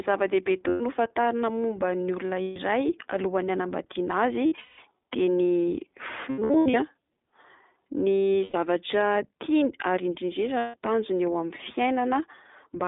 zavadehibe tokony hofatarina momban'ny olona iray. Aloan'ny hanambadiana azy de: ny finoany, ny zavatra tiany. Ary indrindrindra tanjony eo amin'ny fiainana mba